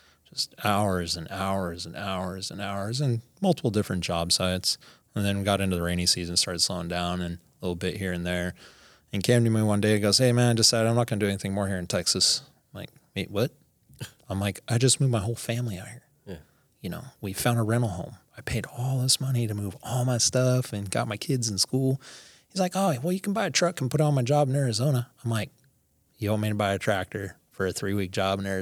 just hours and hours and hours and hours and multiple different job sites. And then got into the rainy season, started slowing down and a little bit here and there. And came to me one day and goes, Hey man, I decided I'm not gonna do anything more here in Texas. I'm like, wait, what? I'm like, I just moved my whole family out here you know, we found a rental home. I paid all this money to move all my stuff and got my kids in school. He's like, oh, well, you can buy a truck and put on my job in Arizona. I'm like, you want me to buy a tractor for a three week job in